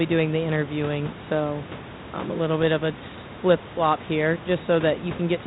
doing the interviewing. So, um, a little bit of a flip flop here, just so that you can get to